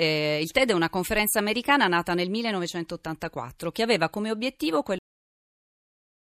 Eh, il TED è una conferenza americana nata nel 1984 che aveva come obiettivo quello